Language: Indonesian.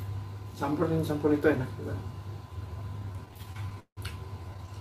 campur campur itu enak juga